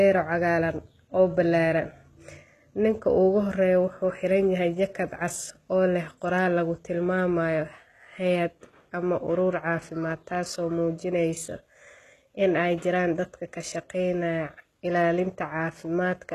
beero cagaaran oo balaaran, ninka oogu hooreyo wuxuu xiran yahay jakad cas oo leh qoraal lagu tilmaamayo haayad ama uruur cafimaad, taas oo muujineysa, ineey jiraan dad kashaqeeynaya ilaalinta cafimaadka